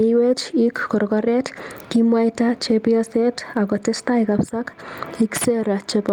neywech ik korgorret kimwaita chepyoset ak kotestai kapsa ik sera chebo